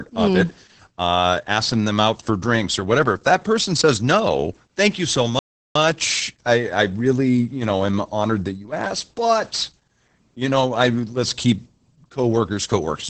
of hmm. it, uh, asking them out for drinks or whatever. If that person says no, thank you so much. I, I really, you know, am honored that you asked, but you know, I let's keep coworkers, co-workers,